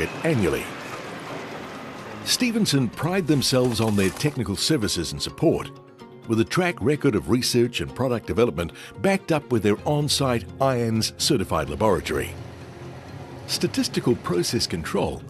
annually. Stevenson pride themselves on their technical services and support, with a track record of research and product development backed up with their on-site IANZ certified laboratory. Statistical process control